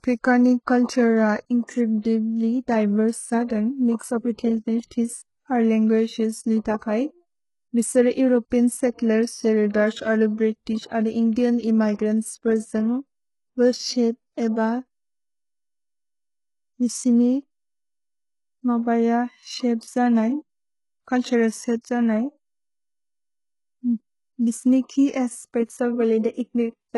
एप्रिकानी culture रा incredibly diverse सादं निक्स अपृतेल नेश्ठीस हार लेंग्वर्श्यस लिधाखाई। बिसर एवरोपिन सेकलर सेरेडर्श अले ब्रितिश अले इंग्डियन इमाइग्रेंड्स वर्श्यत एबाद। बिसनी माबाया शेब जानाई, कॉल्ट्र रस्यत जानाई। बिसनी की एस्पर्ट सावले दे इकनित